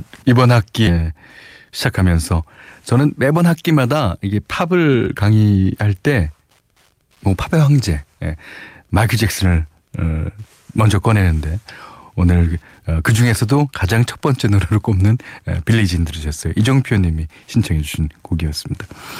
이번 학기에 예, 시작하면서 저는 매번 학기마다 이게 팝을 강의할 때뭐 팝의 황제 예, 마이클 잭슨을 어, 먼저 꺼내는데 오늘 어, 그 중에서도 가장 첫 번째 노래를 꼽는 예, 빌리진 들으셨어요. 이정표님이 신청해 주신 곡이었습니다.